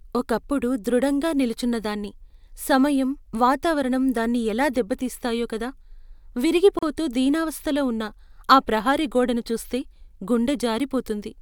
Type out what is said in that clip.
ఒకప్పుడు దృఢంగా నిల్చున్నదాన్ని, సమయం, వాతావరణం దాన్ని ఎలా దెబ్బతీస్తాయో కదా! విరిగిపోతూ దీనావస్థలో ఉన్న ఆ ప్రహరీ గోడను చూస్తే గుండె జారిపోతుంది.